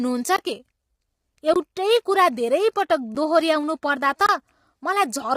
हुनुहुन्छ के? एउटै कुरा धेरैपटक दोहोऱ्याउनु पर्दा त मलाई